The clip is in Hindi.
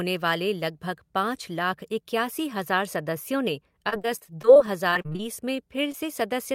होने वाले लगभग पाँच लाख इक्यासी हज़ार सदस्यों ने अगस्त दो हज़ार बीस में फिर से सदस्यता